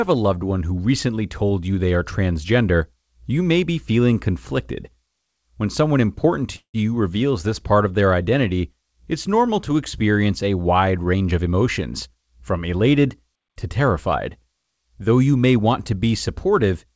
a loved one who recently told you they are transgender, you may be feeling conflicted. When someone important to you reveals this part of their identity, it's normal to experience a wide range of emotions, from elated to terrified. Though you may want to be supportive,